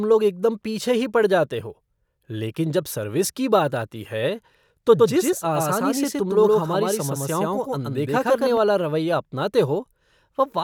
लोग एकदम पीछे ही पड़ जाते हो, लेकिन जब सर्विस की बात आती है, तो जिस आसानी से तुम लोग हमारी समस्याओं को अनदेखा करने वाला रवैया अपनाते हो वह